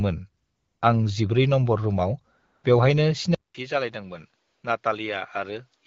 आं जिबै नम्बर रुमाव बेवहायनो सिनायथि जालायदोंमोन नाटालिया आरो